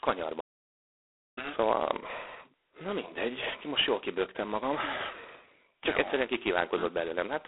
kanyarban Uh-huh. Szóval, na mindegy, most jól kibögtem magam. Csak Jó. egyszerűen kikívánkozott belőlem. Hát